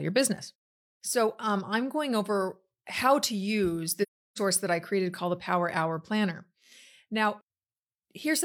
your business. So, um, I'm going over how to use this resource that I created called the Power Hour Planner. Now, here's